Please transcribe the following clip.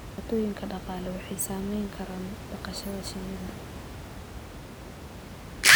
Dhibaatooyinka dhaqaale waxay saameyn karaan dhaqashada shinnida.